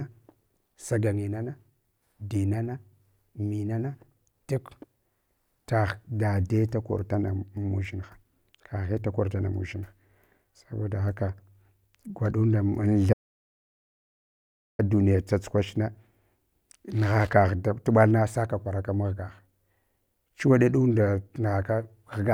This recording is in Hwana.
saga’ngina na, dinana, minana duk tagh dade da korana mudʒinha kaghe da kortana mukdʒinha. Saboda haka gwadon da an duniya tsatsukwach na, mugha kagh duk tuɓalna saka kwaraka mahgagh uwwaɗeɗunda nughaka ghagaghma